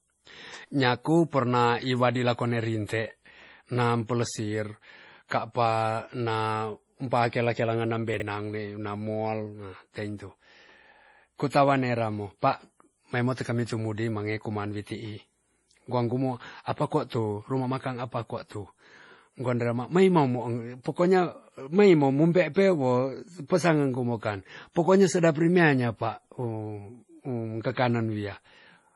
Nyaku perna iwadi lako ne rinte nam pelesir kak pa na umpa kela kela nganam benang mi namoal teintu. ketawa nera mo pa meimo tukami tumudi mange kuman wi ti'i. guan gu mo apakwa tu ruma makan apa kwa tu guandera ma maimo moong pokonya maimo mumpe pe wo pesan gu mokan. pokoknya sedap remea nya pa u- u kekanen wia.